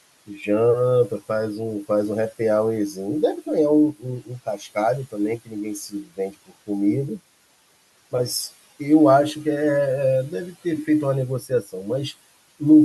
janta, faz um, faz um happy hourzinho. Deve ganhar um, um, um cascalho também, que ninguém se vende por comida. Mas eu acho que é, é, deve ter feito uma negociação. Mas no